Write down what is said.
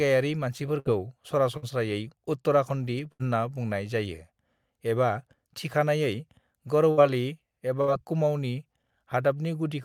जायगायारि मानसिफोरखौ सरासनस्रायै उत्तराखन्दि होनना बुंनाय जायो एबा थिखानायै गढ़वाली एबा कुमाऊनि, हादाबनि गुदिखौ